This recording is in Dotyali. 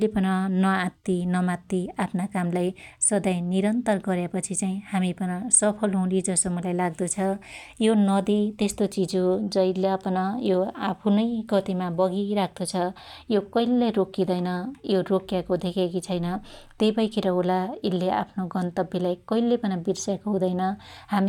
पन नआत्त्त्ती नमात्त्ती आफ्ना कामलाई सदाई निरन्तर गर्यापछि चाइ हामिपन सफल हुली जसो मुलाई लाग्दो छ । यो नदि त्यस्तो चिज ही जइलपन यो आफुनै गतीमा बगिराख्तो छ । यो कईल्लै रोकीदैन, यो रोक्याको धेक्याकी छैन । तैभैखेर होला यल्ले आफ्नो गन्तव्यलाई कईल्यपन बिर्स्याको हुदैन । हामी